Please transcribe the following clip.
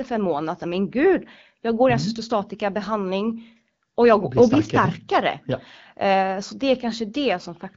för en månad sedan. Men gud, jag går i mm. cytostatika behandling och jag och blir och starkare. Blir starkare. Ja. Eh, så det är kanske det som faktiskt